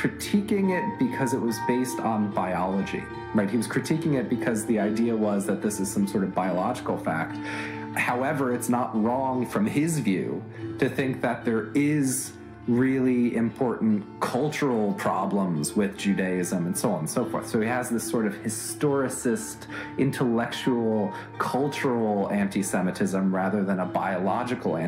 critiquing it because it was based on biology, right? He was critiquing it because the idea was that this is some sort of biological fact. However, it's not wrong from his view to think that there is really important cultural problems with Judaism and so on and so forth. So he has this sort of historicist, intellectual, cultural anti Semitism rather than a biological